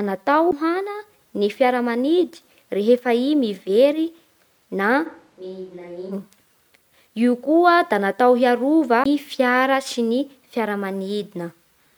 natao hanohana ny fiara manidy rehefa i mivery na midina iny. Io koa da natao hiarova fiara sy ny fiara manidina